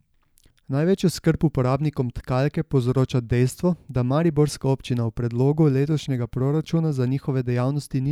Največjo skrb uporabnikom Tkalke povzroča dejstvo, da mariborska občina v predlogu letošnjega proračuna za njihove dejavnosti